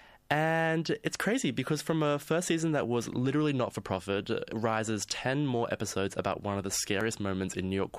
And it's crazy because from a first season that was literally not for profit, rises 10 more episodes about one of the scariest moments in New York